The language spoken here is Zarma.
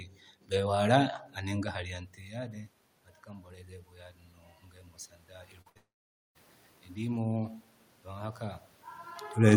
dobara aniga hariyaŋ te yadin matakan borayze go da ya din no sanda irikoy diin. Ni dii mo donhaka kurayze